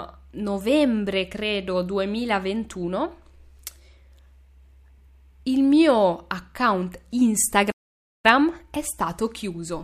eh, novembre, credo, 2021, il mio account Instagram è stato chiuso.